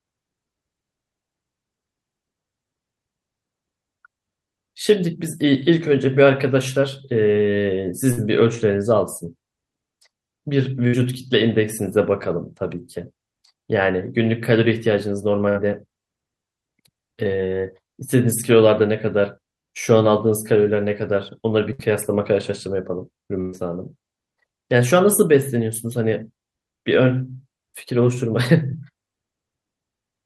Şimdi biz i- ilk önce bir arkadaşlar e, sizin bir ölçülerinizi alsın. Bir vücut kitle indeksinize bakalım tabii ki. Yani günlük kalori ihtiyacınız normalde Ee, istediğiniz kilolarda ne kadar, şu an aldığınız kaloriler ne kadar, onları bir kıyaslama karşılaştırma yapalım Rümeysa Hanım. Yani şu an nasıl besleniyorsunuz? Hani bir ön fikir oluşturma.